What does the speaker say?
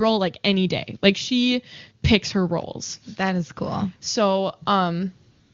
role like any day. Like she picks her roles. That is cool. So, um